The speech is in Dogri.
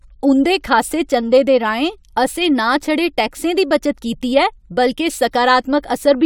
उं'दे खासे चंदे दे राहें, असें ना छड़े टैक्सें दी बचत कीती ऐ बल्के सकारात्मक असर